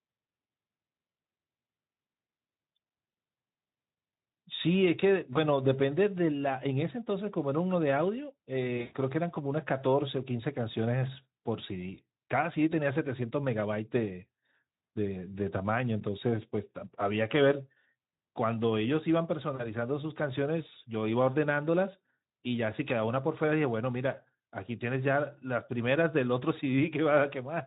Sí, es que, bueno, depende de la. En ese entonces, como era uno de audio, eh, creo que eran como unas 14 o 15 canciones por CD. Cada CD tenía 700 megabytes de, de- de tamaño, entonces, pues ta- había que ver. Cuando ellos iban personalizando sus canciones, yo iba ordenándolas y ya si quedaba una por fuera, dije, bueno, mira, aquí tienes ya las primeras del otro CD que va a quemar.